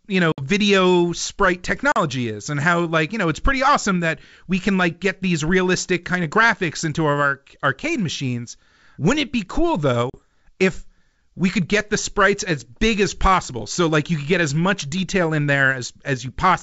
you know video sprite technology is and how like you know it's pretty awesome that we can like get these realistic kind of graphics into our arcade machines wouldn't it be cool though if we could get the sprites as big as possible so like you could get as much detail in there as as you possibly